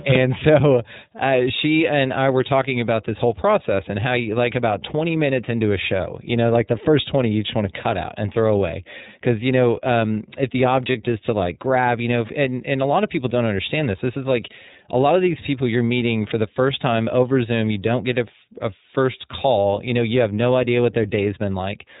and so uh, she and I were talking about this whole process and how you like about 20 minutes into a show you know, like the first 20 you just want to cut out and throw away. Because, you know, um, if the object is to like grab, you know, and, and a lot of people don't understand this. This is like a lot of these people you're meeting for the first time over Zoom, you don't get a, a first call, you know, you have no idea what their day's been like.